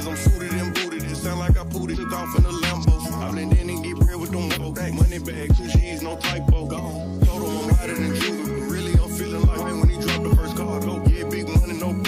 I'm suited and booted. It sound like I booted, took off in the Lambo. I blend in and get bread with them folk. Money bag, two G's, no typo. Told them I'm hotter than Jew.